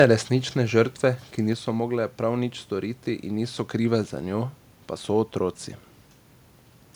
resnične žrtve, ki niso mogle prav nič storiti in niso krive za njo, pa so otroci.